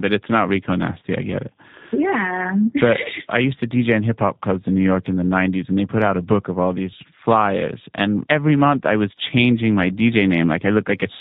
but it's not Rico Nasty. I get it. Yeah. but I used to DJ in hip hop clubs in New York in the 90s, and they put out a book of all these flyers. And every month I was changing my DJ name. Like I looked like a